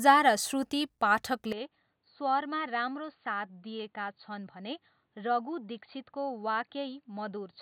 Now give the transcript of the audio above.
र श्रुति पाठकले स्वरमा राम्रो साथ दिएका छन् भने रघु दीक्षितको 'वाकेई' मधुर